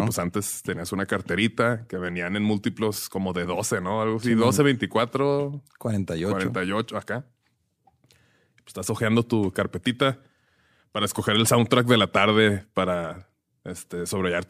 pues antes tenías una carterita que venían en múltiplos como de 12, ¿no? Algo así, sí, 12, 24, 48. 48 acá. estás hojeando tu carpetita para escoger el soundtrack de la tarde para este, sobrellar tu